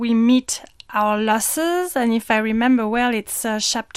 we meet our losses and if i remember well it's uh, chapter